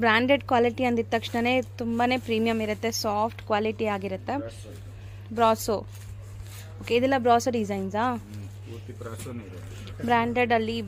branded quality ಅಂದಿದ ತಕ್ಷಣವೇ ತುಂಬಾ ಪ್ರೀಮಿಯಂ ಇರುತ್ತೆ ಸಾಫ್ಟ್ ಕ್ವಾಲಿಟಿ ಆಗಿರುತ್ತೆ ಬ್ರಾಸೋ ಓಕೆ ಇದೆಲ್ಲ ಬ್ರಾಸೋ ಡಿಸೈನ್ಸಾ ಅಲ್ಲಿ